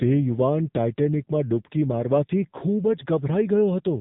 તે યુવાન ટાઈટેનિકમાં ડૂબકી મારવાથી ખૂબ જ ગભરાઈ ગયો હતો.